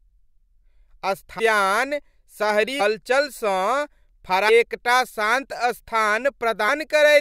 स्थानीय उद्यान शहरी हलचलसँ फराक एकटा शान्त स्थान प्रदान करैत